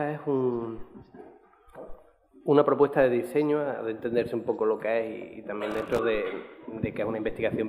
es un, una propuesta de diseño, de entenderse un poco lo que es y, también dentro de, que es una investigación